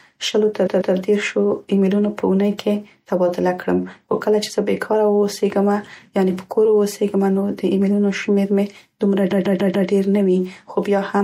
شلو تر دیرشو ایمیلونو په اونۍ کې تبادله کړم. خو کله چې زه بیکاره واوسیګمه یعنې په کور واوسیګمه نو د ایمیلونو شمیر مې دومره ډير نه وي، خو بیا هم